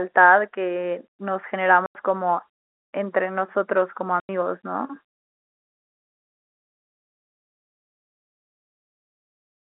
lealtad que nos generamos como entre nosotros como amigos, ¿no?